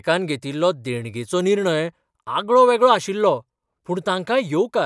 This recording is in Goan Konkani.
घेतिल्लो देणगेचो निर्णय आगळो वेगळो आशिल्लो, पूण तांकां येवकार